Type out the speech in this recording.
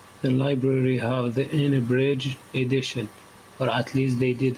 The library have the unabridged edition, or at least they did